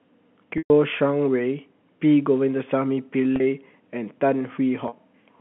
Kouo Shang Wei P Govindasamy Pillai and Tan Hwee Hock